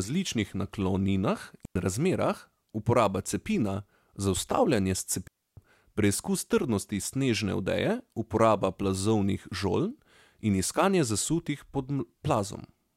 različnih nakloninah razmerah, uporaba cepina, zaustavljanje s cepinom, preizkus trdnosti snežne odeje, uporaba plazovnih žoln in iskanje zasutih pod plazom.